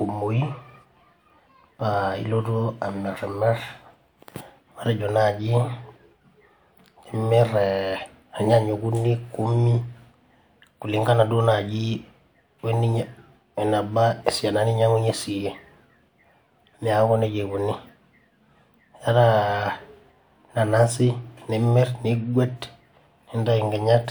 tenkumoi neaku ilotu anapinap matejo nai imit irnyanya okuni kumi kulingana nai weneba esiana ninyangunyie ore nanasi nimir nintau nkinyat